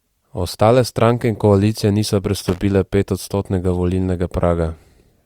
Ostale stranke in koalicije niso prestopile petodstotnega volilnega praga.